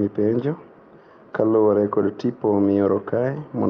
mipenjo. Kaluore kod tipo mioro kae mondo